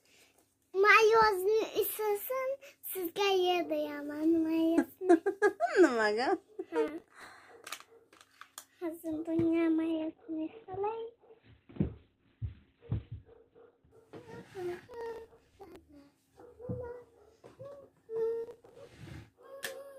mayozni isasin sizga yedi yaman mayoz Anlamadım. Hazır bunu mayasını salayım.